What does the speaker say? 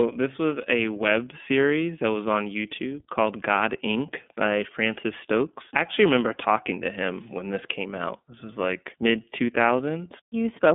this was a web series that was on YouTube called God Inc. by Francis Stokes. I actually remember talking to him when this came out. This was like mid 2000s. You spoke